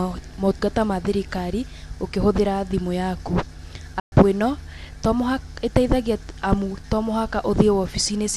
motungata ma thirikari ũkĩhũthĩra thimũ yaku, app ĩno to mũhaka, ĩteithagia amu to mũhaka ũthiĩ obici-inĩ